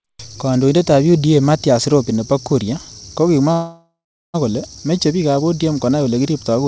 Kandoindet ab UDA Mathias Robby nebo. Kuria kokimwa kole meche bik ab ODM konai olekiriptoi